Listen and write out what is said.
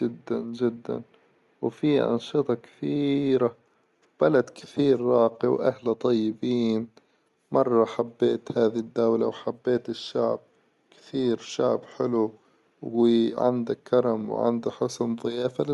جدا جدا، وفيها أنشطة كثيرة، بلد كثير راقي وأهله طيبين، مرة حبيت هذي الدولة وحبيت الشعب كثير شعب حلو وعنده كرم وعنده حسن ظيافة